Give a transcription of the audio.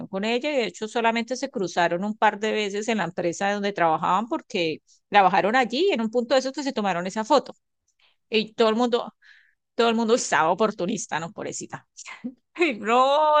con ella y de hecho solamente se cruzaron un par de veces en la empresa donde trabajaban porque trabajaron allí y en un punto de esos que se tomaron esa foto y todo el mundo, todo el mundo estaba oportunista, ¿no? Pobrecita. Ay, No,